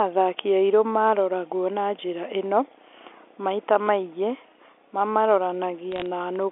athaki airu maarorwo na njĩra ĩno, maita maingĩ mamaroranagia na nũgũ.